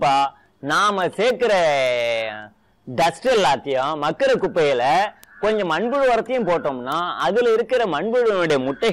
நாம் சேர்க்குற டஸ்ட் எல்லாத்தையும் மக்கிற குப்பையில கொஞ்சம் மண்புழு உரத்தையும் போட்டோம்னா அதுல இருக்கிற மண்புழுனுடைய முட்டைகள்